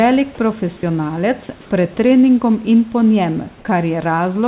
velik profesionalec pred treningom in po njem, kar je razlog,